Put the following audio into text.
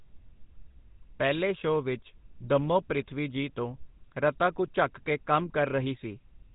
ਪਹਿਲੇ ਸ਼ੋ ਵਿਚ ਦੱਮੋ ਪ੍ਰਿਥਵੀ ਜੀ ਤੋਂ ਰਤਾ ਕੁ ਝੱਕ ਕੇ ਕੰਮ ਕਰ ਰਹੀ ਸੀ.